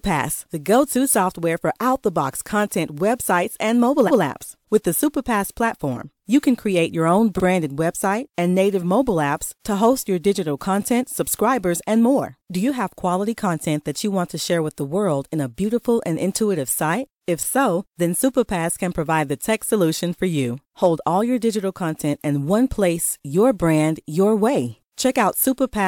SuperPass, the go to software for out the box content websites and mobile apps. With the SuperPass platform, you can create your own branded website and native mobile apps to host your digital content, subscribers, and more. Do you have quality content that you want to share with the world in a beautiful and intuitive site? If so, then SuperPass can provide the tech solution for you. Hold all your digital content in one place, your brand, your way. Check out